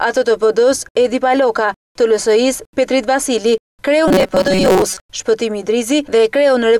ato të pëdës Edi Paloka, të lësëis Petrit Vasili, kreu në pëdëjus Shpëtimi Drizi dhe kreu në